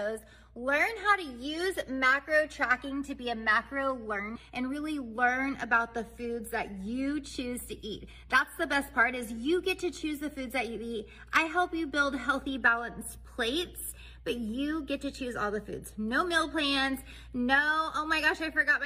learn how to use macro tracking to be a macro learner and really learn about the foods that you choose to eat. That's the best part is you get to choose the foods that you eat. I help you build healthy, balanced plates, but you get to choose all the foods. No meal plans, no, oh my gosh, I forgot